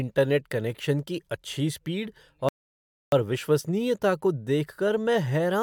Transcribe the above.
internet connection की अच्छी speed और विश्वसनीयता को देख कर मैं हैरान